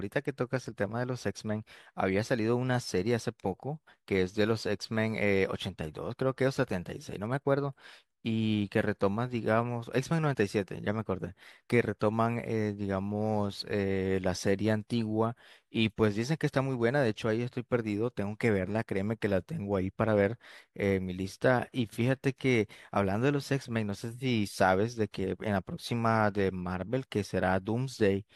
ahorita que tocas el tema de los X-Men, había salido una serie hace poco que es de los X-Men eh, 82, creo que o 76, no me acuerdo, y que retoma, digamos, X-Men 97, ya me acordé, que retoman, eh, digamos, eh, la serie antigua y pues dicen que está muy buena, de hecho ahí estoy perdido, tengo que verla, créeme que la tengo ahí para ver eh, en mi lista y fíjate que... Hablando de los X-Men, no sé si sabes de que en la próxima de Marvel, que será Doomsday,